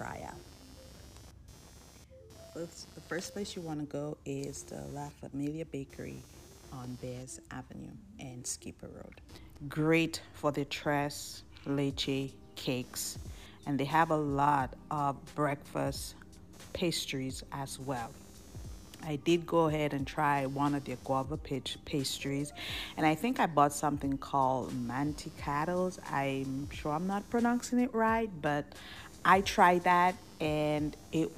try out. The first, the first place you want to go is the La Familia Bakery on Bearss Avenue and Skipper Road. Great for the tres leche cakes. And they have a lot of breakfast pastries as well. I did go ahead and try one of their guava pastries, and I think I bought something called mantecados. I'm sure I'm not pronouncing it right, but I tried that and it